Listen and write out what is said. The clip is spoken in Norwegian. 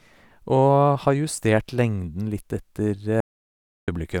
Og har justert lengden litt etter publikum.